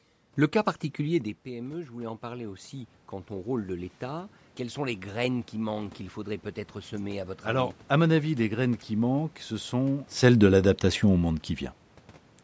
Le cas particulier des PME, je voulais en parler aussi quand on rôle de l'État. Quelles sont les graines qui manquent qu'il faudrait peut-être semer à votre avis Alors, à mon avis, les graines qui manquent, ce sont celles de l'adaptation au monde qui vient.